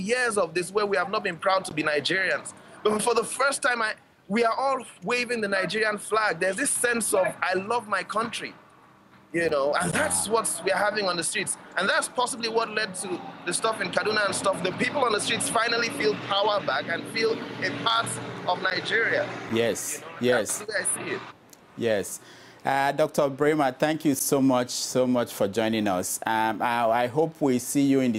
years of this where we have not been proud to be Nigerians. But for the first time, I, we are all waving the Nigerian flag. There's this sense of, I love my country you know, and that's what we're having on the streets. And that's possibly what led to the stuff in Kaduna and stuff. The people on the streets finally feel power back and feel a part of Nigeria. Yes, you know, yes. Yes. Uh, Dr. Brimah, thank you so much, so much for joining us. Um, I, I, hope we see you in the